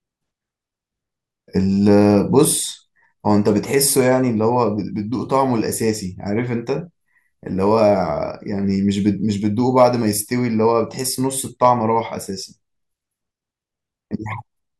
ال- بص هو انت بتحسه يعني اللي هو بت- بتدوق طعمه الاساسي عارف انت اللي هو يعني مش بت- مش بتدوقه بعد ما يستوي اللي هو بتحس نص الطعم راح اساسا يعني